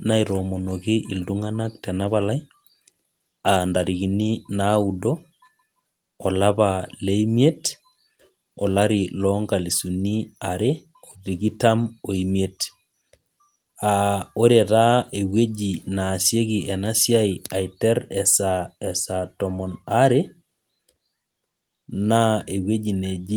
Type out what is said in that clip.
naitomonoki ltunganak tenapalai aa ntarikini naado olapa leimit olari lonkalisuni are tikitam omiet aa ore taa ewueji naasieki enasiai aiter e saa tomon aare naa ewueji naji